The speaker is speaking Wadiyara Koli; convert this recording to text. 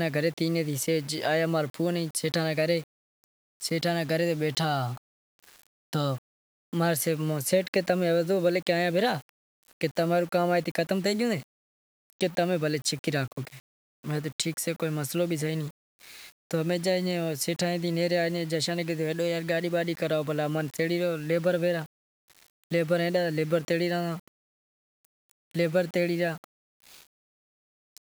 رے گھرے آیا تو ماں رو کاکو کہے کہ تماں رو کام ختم تھئی گیو تمیں بھلی شکی راکھو امیں کیدہو ٹھیک سے کوئی مسئلو سے بھی نائیں پسے میں کہیو ٹھیک سے کوئی مسئلو بھی سے نئیں سیٹھاں ناں کیدہو ماں نیں تیڑی ہالو لیبر بھیگا گاڈی باڈی کراوو، لیبر تیڑی زاشاں، لیبر تیڑی گیا